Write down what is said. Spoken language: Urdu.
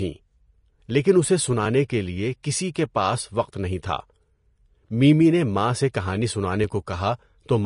تھیں، لیکن اسے سنانے کے لیے کسی کے پاس وقت نہیں تھا۔ میمی نے ماں سے کہانی سنانے کو کہا تو